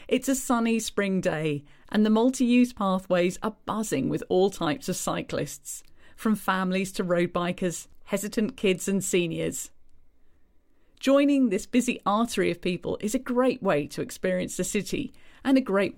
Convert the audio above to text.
It's a sunny spring day, and the multi use pathways are buzzing with all types of cyclists, from families to road bikers, hesitant kids, and seniors. Joining this busy artery of people is a great way to experience the city and a great